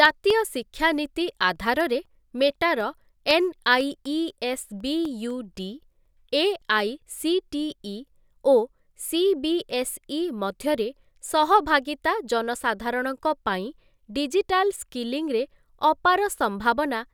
ଜାତୀୟ ଶିକ୍ଷା ନୀତି ଆଧାରରେ ମେଟାର ଏନ୍ଆଇଇଏୟୁଡି, ଏଆଇସିଟିଇ ଓ ସିବିଏସ୍ଇ ମଧ୍ୟରେ ସହଭାଗୀତା ଜନସାଧାରଣଙ୍କ ପାଇଁ ଡିଜିଟାଲ ସ୍କିଲିଂରେ ଅପାର ସମ୍ଭାବନା